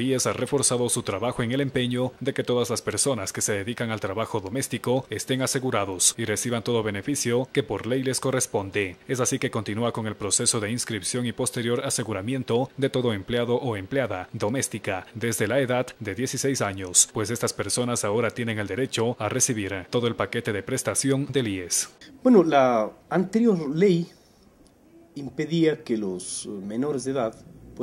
IES ha reforzado su trabajo en el empeño de que todas las personas que se dedican al trabajo doméstico estén asegurados y reciban todo beneficio que por ley les corresponde. Es así que continúa con el proceso de inscripción y posterior aseguramiento de todo empleado o empleada doméstica desde la edad de 16 años, pues estas personas ahora tienen el derecho a recibir todo el paquete de prestación del IES. Bueno, la anterior ley impedía que los menores de edad